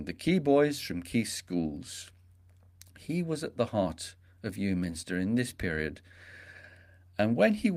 the key boys from key schools. He was at the heart of Iwerne Minster in this period, and when he